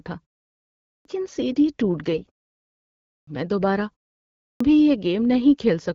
تھا لیکن C D ٹوٹ گئی۔ اب میں دوبارہ کبھی یہ گیم نہیں کھیل